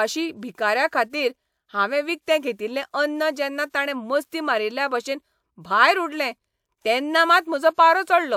उपाशी भिकाऱ्याखातीर हांवें विकतें घेतिल्लें अन्न जेन्ना ताणें मस्ती मारील्ल्याभशेन भायर उडलें तेन्ना मात म्हजो पारो चडलो.